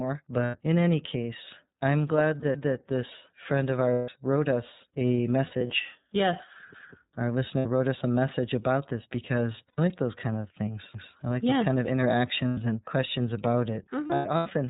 anymore. But in any case, I'm glad that this friend of ours wrote us a message. Yes. Our listener wrote us a message about this because like those kind of things. I like yes. those kind of interactions and questions about it. Mm-hmm. I often